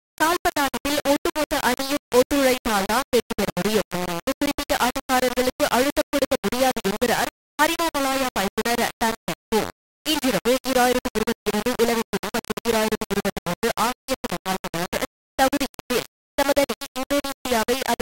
கால்பந்தாட்டத்தில் ஒட்டுமொத்த அணியும் ஒத்துழைத்தால்தான் வெற்றி பெற முடியும் மாறாக குறிப்பிட்ட ஆட்டக்காரர்களுக்கு அழுத்தம் கொடுக்க முடியாது என்கிறார் ஹரிமா மலாயா பயிற்றுநர் தன் செங் ஹோ இன்றிரவு ஈராயிரத்து இருபத்தி இரண்டு உலக கிண்ண மற்றும் ஈராயிரத்து இருபத்தி மூன்று ஆசிய கிண்ண கால்பந்தாட்ட தகுதிச் சுற்றில் தமது அணி இந்தோனேசியாவை